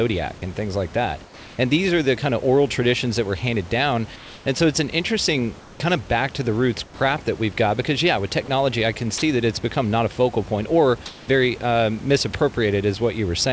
zodiac and things like that and these are the kind of oral traditions that were handed down and so it's an interesting kind of back to the roots crap that we've got because yeah with technology i can see that it's become not a focal point or very uh, misappropriated is what you were